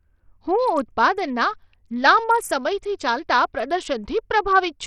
હું ઉત્પાદનના લાંબા સમયથી ચાલતા પ્રદર્શનથી પ્રભાવિત